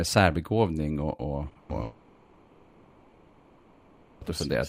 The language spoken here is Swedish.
med särbegåvning och, och, mm. och, gått och funderat precis.